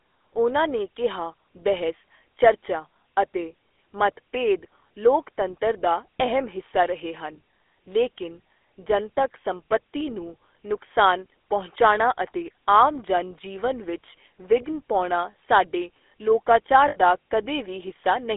ਉਨ੍ਹਾਂ ਨੇ ਕਿਹਾ, ਬਹਿਸ, ਚਰਚਾ ਅਤੇ ਮੱਤਭੇਦ ਲੋਕਤੰਤਰ ਦਾ ਅਹਿਮ ਹਿੱਸਾ ਰਹੇ ਹਨ ਲੇਕਿਨ ਜਨਤਕ ਸੰਪਤੀ ਨੂੰ ਨੁਕਸਾਨ ਪੰਹੁਚਾਉਣਾ ਅਤੇ ਆਮ ਜਨ ਜੀਵਨ ਵਿੱਚ ਵਿਘਨ ਪਾਉਣਾ ਸਾਡੇ ਲੋਕਾਚਾਰ ਦਾ ਕਦੇ ਵੀ ਹਿੱਸਾ